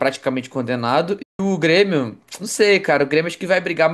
praticamente condenado. o Grêmio, não sei, cara, o Grêmio acho que vai brigar, mas